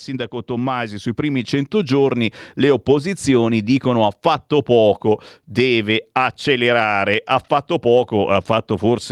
sindaco Tommasi sui primi 100 giorni, le opposizioni opposizioni dicono ha fatto poco, deve accelerare, ha fatto poco, ha fatto forse